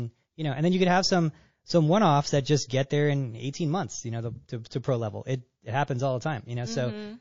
you know. And then you could have some some one offs that just get there in 18 months, you know, the, to, to, pro level. It it happens all the time, you know. Mm-hmm. So